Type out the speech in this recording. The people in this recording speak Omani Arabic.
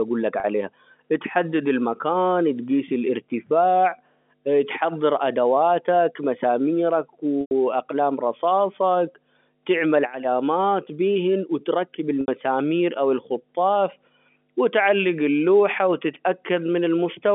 بقول لك عليها، اتحدد المكان تقيس الإرتفاع، تحضر أدواتك ، مساميرك ، وأقلام رصاصك ،تعمل علامات بيهن ،وتركب المسامير أو الخطاف، وتعلق اللوحة وتتأكد من المستوى